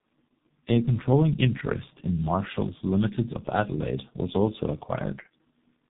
A controlling interest in Marshall's Limited of Adelaide was also acquired.